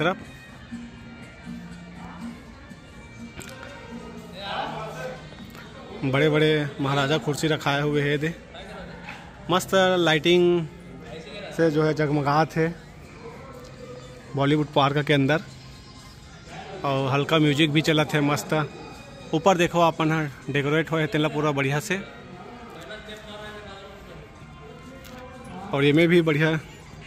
तरफ बड़े बड़े महाराजा कुर्सी रखाए हुए है दे मस्त लाइटिंग से जो है जगमगात है बॉलीवुड पार्क के अंदर और हल्का म्यूजिक भी चलत है मस्त ऊपर देखो अपन डेकोरेट हो तेला पूरा बढ़िया से और ये में भी बढ़िया